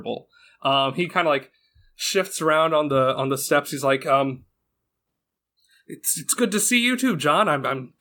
Um, he kind of like shifts around on the on the steps. He's like, um, "It's it's good to see you too, John. I'm I'm